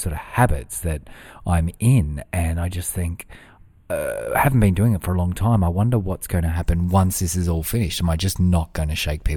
sort of habits that I'm in, and I just think. Uh, I haven't been doing it for a long time. I wonder what's going to happen once this is all finished. Am I just not going to shake